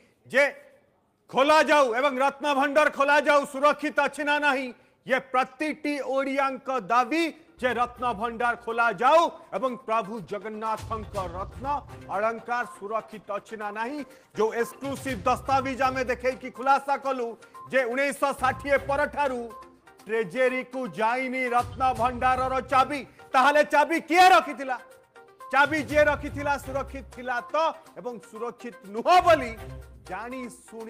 যে খোলা যাও এবং রত্ন খোলা যাও সুরক্ষিত আছে না ये प्रति ओडिया दावी जे रत्न भंडार खोल जाऊ एवं प्रभु जगन्नाथ रत्न अलंकार सुरक्षित अच्छी ना नहीं जो एक्सक्लूसिव दस्तावेज आम देखे कि खुलासा कलु जे उन्नीस पर ट्रेजेरी को जाइनी रत्न भंडार चाबी ताहले चाबी किए रखी चाबी जे रखी सुरक्षित थिला तो एवं सुरक्षित नुह बोली जानी सुनी